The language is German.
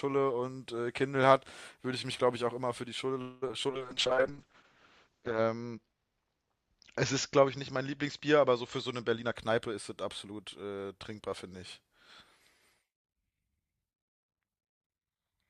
Schulle und äh, Kindle hat, würde ich mich, glaube ich, auch immer für die Schulle, Schulle entscheiden. Ähm, Es ist, glaube ich, nicht mein Lieblingsbier, aber so für so eine Berliner Kneipe ist es absolut äh, trinkbar, finde ich.